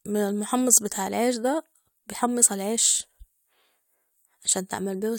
من المحمص بتاع العيش ده بحمص العيش عشان تعمل بيو